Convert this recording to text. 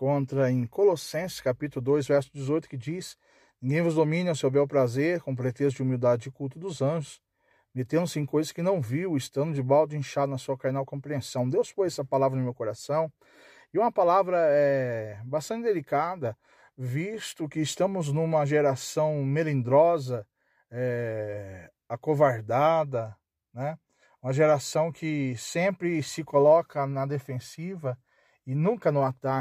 encontra em Colossenses, capítulo 2, verso 18, que diz: Ninguém vos domine ao seu bel prazer, com pretexto de humildade e culto dos anjos, metendo-se em coisas que não viu, estando de balde inchado na sua carnal compreensão. Deus pôs essa palavra no meu coração, e uma palavra é, bastante delicada, visto que estamos numa geração melindrosa, é, acovardada, né? uma geração que sempre se coloca na defensiva e nunca no ataque,